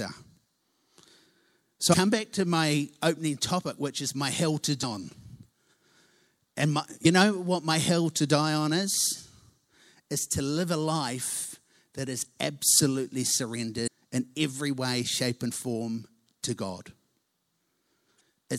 So come back to my opening topic, which is my hell to on. And my, you know what my hell to die on is? Is to live a life that is absolutely surrendered in every way, shape, and form to God. It